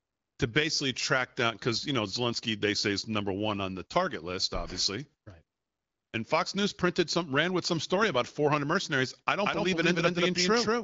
to Basically Track Down, because, you know, Zelensky, they say, is number one on the target list, obviously. right. And Fox News printed some, ran with some story about 400 mercenaries. I don't believe it ended up being true.